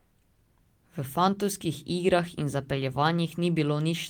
V fantovskih igrah in zapeljevanjih ni bilo nič